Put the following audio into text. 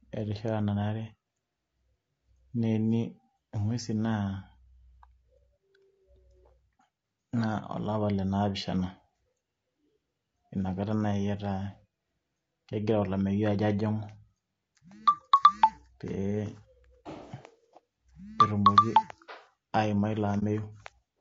erishata nanare, neeni inguesi naa olapa le naapishana. inakata naai eeta kegira olameyu ajo ajing'u, pee etumoki aaima ilo ameyu.